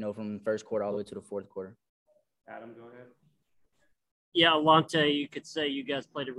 you know, from the first quarter all the way to the fourth quarter. Adam, go ahead. Yeah, Alontae, you could say you guys played a